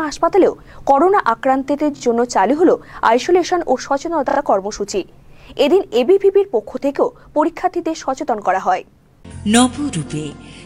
হাসপাতালেও corona আক্রান্তদের জন্য চালু হলো আইসোলেশন ও সচেতনতা কর্মসূচি এদিন এবিভিপির পক্ষ থেকেও পরীক্ষার্থীদের সচেতন করা হয় নবরূপে